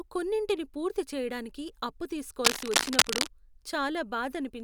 కొన్నింటిని పూర్తిచేయడానికి అప్పు తీసుకోవలసి వచ్చినప్పుడు చాలా బాధనిపించింది.